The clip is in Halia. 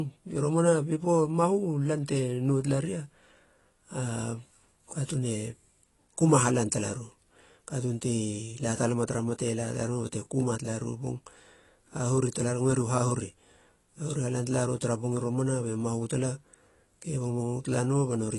romana bipo mahu u lan te nou talaria, u katuun e kuma halan tala rou katuun ti la talama tara mate la tala ruma bate kuma tala rou bong hahuru talarou, ngoeri hahuru hahuru halan talarou tara bong romana be mahu tala be bongbong tala nou ba nori